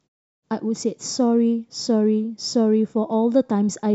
I would say sorry sorry sorry for all the times I